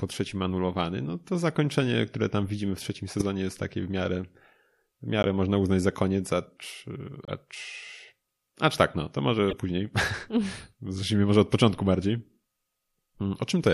po trzecim anulowany, no to zakończenie, które tam widzimy w trzecim sezonie jest takie w miarę, w miarę można uznać za koniec, acz, acz, acz tak, no, to może później. Zacznijmy może od początku bardziej. Mm, o czym to